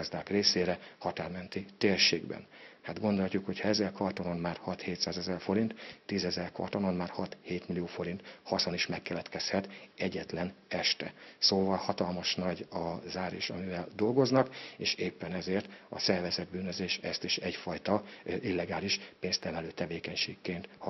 olgazdák részére határmenti térségben. Hát gondoljuk, hogy ha kartonon már 6-700 ezer forint, 10 ezer kartonon már 6-7 millió forint haszon is megkeletkezhet egyetlen este. Szóval hatalmas nagy a zárás, amivel dolgoznak, és éppen ezért a szervezett bűnözés ezt is egyfajta eh, illegális pénztemelő tevékenységként